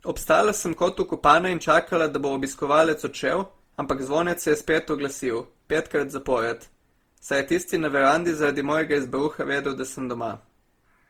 Obstala sem kot vkopana in čakala, da bo obiskovalec odšel, ampak zvonec se je spet oglasil, petkrat zapored, saj je tisti na verandi zaradi mojega izbruha vedel, da sem doma.